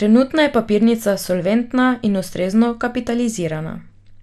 Trenutno je papirnica solventna in ustrezno kapitalizirana.